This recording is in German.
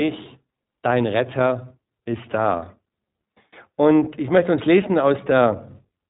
dich, dein Retter ist da. Und ich möchte uns lesen aus der